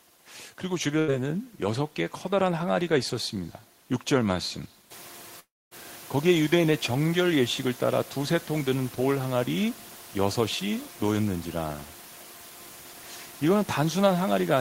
그리고 주변에는 여섯 개 커다란 항아리가 있었습니다. 6절 말씀. 거기에 유대인의 정결 예식을 따라 두세 통 드는 돌 항아리 여섯이 놓였는지라. 이거는 단순한 항아리가